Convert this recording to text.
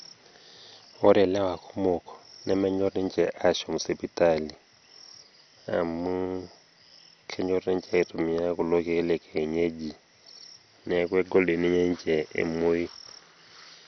Ore ilewa kumok nemenyor ninje aashom sipitali, amu kenyorr ninje aitumiya kulo keek lekeienyeji neeku egol teneeku ninje emoy.